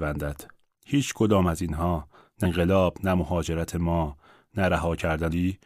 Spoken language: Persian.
پیوندد. هیچ کدام از اینها انقلاب نه مهاجرت ما نه رها کردن پلی